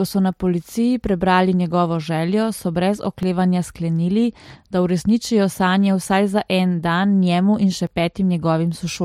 ko so na policiji prebrali njegovo željo, so brez oklevanja sklenili, da uresničijo sanje vsaj za en dan njemu in še petim njegovim